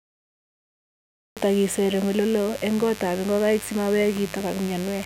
ak iseer eng oleloo eng gotab ngokaik sikomaweek kitok ak mianwek.